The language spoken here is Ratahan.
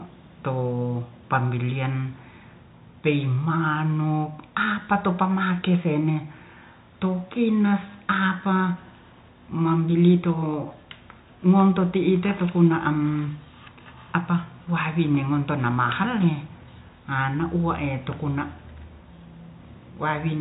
to pambilan pe manu apato pamake sene to kinas apa mangilito monto ti'i te kopuna ang apa wasine ngonto na mahal ne wana uwa tukuna wawine